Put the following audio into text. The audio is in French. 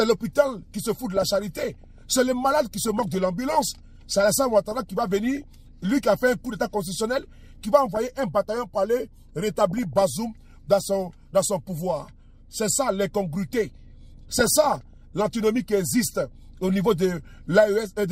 l'hôpital qui se fout de la charité. C'est le malade qui se moque de l'ambulance. C'est Alassane Ouattara qui va venir lui qui a fait un coup d'état constitutionnel, qui va envoyer un bataillon pour aller rétablir Bazoum dans son, dans son pouvoir. C'est ça l'incongruité. C'est ça l'antinomie qui existe au niveau de l'AES et euh,